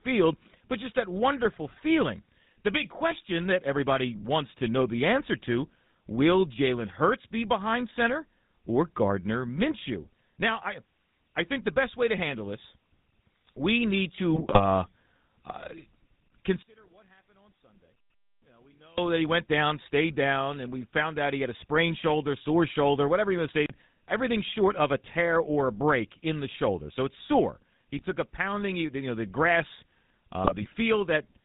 field. But just that wonderful feeling. The big question that everybody wants to know the answer to will Jalen Hurts be behind center or Gardner Minshew? Now, I, I think the best way to handle this, we need to uh, uh, consider what happened on Sunday you know, we know that he went down, stayed down, and we found out he had a sprained shoulder, sore shoulder, whatever you want to say, everything short of a tear or a break in the shoulder. So it's sore. He took a pounding. You know, the grass, uh, the field that